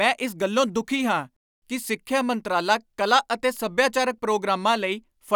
ਮੈਂ ਇਸ ਗੱਲੋਂ ਦੁਖੀ ਹਾਂ ਕਿ ਸਿੱਖਿਆ ਮੰਤਰਾਲਾ ਕਲਾ ਅਤੇ ਸੱਭਿਆਚਾਰਕ ਪ੍ਰੋਗਰਾਮਾਂ ਲਈ